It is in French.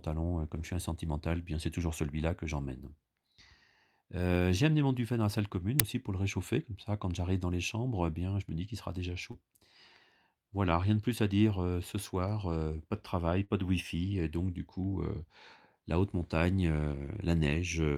pantalon, comme je suis un sentimental, bien c'est toujours celui-là que j'emmène. j'ai amené mon duvet dans la salle commune aussi pour le réchauffer, comme ça quand j'arrive dans les chambres, eh bien je me dis qu'il sera déjà chaud. Voilà, rien de plus à dire euh, ce soir, euh, pas de travail, pas de wifi, et donc du coup, euh, la haute montagne, la neige,